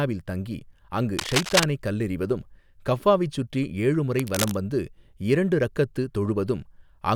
மினாவில் தங்கி, அங்கு ஷைத்தானை கல்லெறிவதும், கஃபாவைச் சுற்றி ஏழுமுறை வலம் வந்து, இரண்டு ரக்அத்து, தொழுவதும்,